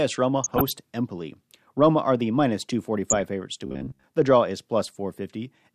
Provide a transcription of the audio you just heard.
AS Roma host Empoli. Roma are the minus 245 favorites to win. The draw is plus 450,